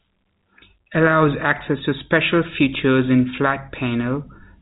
Allows access to special features in flat panel